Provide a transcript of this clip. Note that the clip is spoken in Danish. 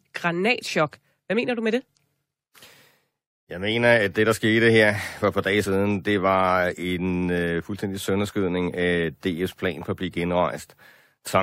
granatschok. Hvad mener du med det? Jeg mener, at det, der skete her for et par dage siden, det var en øh, fuldstændig sønderskydning af DF's plan for at blive genrejst.